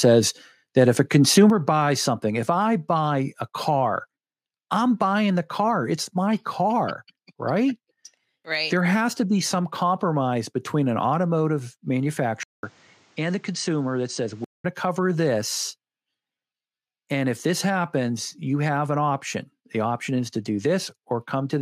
says that if a consumer buys something, if I buy a car, I'm buying the car. It's my car, right? Right. There has to be some compromise between an automotive manufacturer and the consumer that says, we're going to cover this. And if this happens, you have an option. The option is to do this or come to